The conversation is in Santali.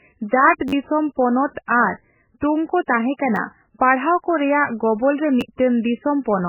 ᱡᱟᱴᱷ ᱫᱤᱥᱚᱢ ᱯᱚᱱᱚᱛ ᱟᱨ ᱴᱳᱝᱠ ᱛᱟᱦᱮᱸᱠᱟᱱᱟ ᱯᱟᱲᱦᱟᱣᱠᱚ ᱨᱮᱭᱟᱜ ᱜᱚᱵᱚᱞᱨᱮ ᱢᱤᱫᱴᱟᱝ ᱫᱤᱥᱚᱢ ᱯᱚᱱᱚᱛ